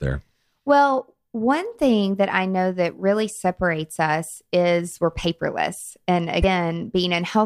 there. Well, one thing that I know that really separates us is we're paperless. And again, being in